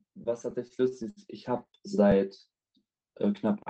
was tatsächlich lustig ist, ich habe seit äh, knapp